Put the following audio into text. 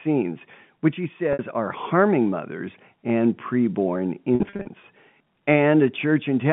vaccines which he says are harming mothers and preborn infants. And a church in